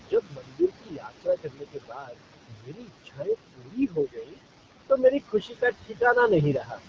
जब मंदिर की यात्रा करने के बाद मेरी इच्छाएं पूरी हो गईं तो मेरी खुशी का ठिकाना नहीं रहा।